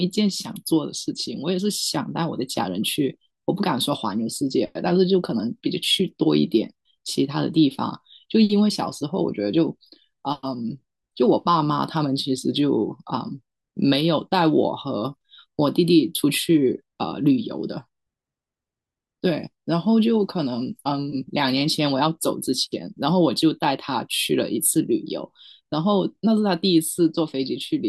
一件想做的事情。我也是想带我的家人去，我不敢说环游世界，但是就可能比较去多一点其他的地方。就因为小时候，我觉得就，嗯，就我爸妈他们其实就，嗯，没有带我和我弟弟出去呃旅游的。对，然后就可能，嗯，两年前我要走之前，然后我就带他去了一次旅游，然后那是他第一次坐飞机去